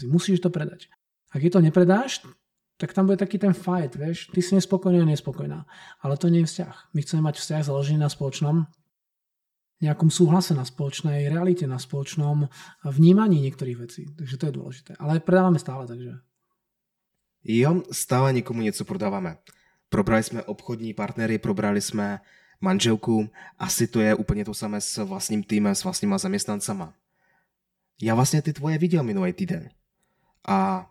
Musíš to predať. Ak je to nepredáš, tak tam bude taký ten fight, vieš, ty si nespokojná a nespokojná. Ale to nie je vzťah. My chceme mať vzťah založený na spoločnom nejakom súhlase na spoločnej realite, na spoločnom vnímaní niektorých vecí. Takže to je dôležité. Ale predávame stále, takže. Jo, stále někomu něco prodáváme. Probrali jsme obchodní partnery, probrali jsme manželku. Asi to je úplně to samé s vlastním týmem, s vlastníma zaměstnancama. Já vlastně ty tvoje viděl minulý týden. A